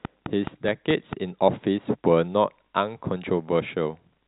his decades in office were not uncontroversial